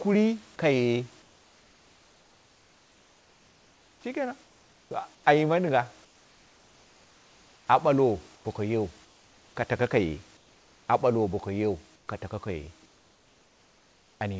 kai kaye, shikenan, sha anyimai dinga, a ɓalwo bokayeu ka tako kaye, a balwo bokayeu ka tako kaye, an